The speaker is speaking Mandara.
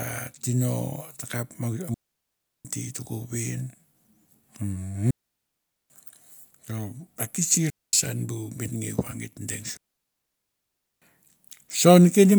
sar tino ta kap mang leong te toko vein, hmmmm. So a ki serious ian bu bein ngeu va geit dong surie So neken e